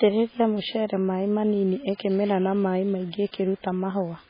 itĩrĩria mũcere maĩ manini ĩkĩmera na maĩ maingĩ ĩkĩruta mahũa.